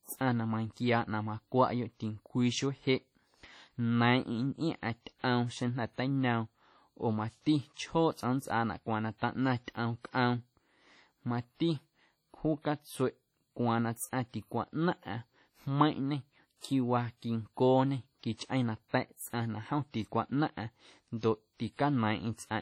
tsꞌaⁿ na manquiaa ꞌnaⁿ macwaꞌyoꞌ tincwii xuee jeꞌ neiiⁿꞌeiⁿ nntꞌiaⁿꞌaⁿ tyꞌoom xeⁿ na jnda̱ teiñoom oo mati chjooꞌ tsꞌoom nntsꞌaanaꞌ cwaaⁿ na taꞌnaⁿ tyꞌoom cꞌoom mati juu catsueꞌ cwaaⁿ na tsꞌaⁿ ticwaꞌnaⁿꞌaⁿ jmeiⁿꞌñe quiwaa quincooñe, quichꞌeⁿ nata̱ꞌ tsꞌaⁿ na jom ticwaꞌnaⁿꞌaⁿ ndoꞌ ticaneiiⁿꞌeiⁿ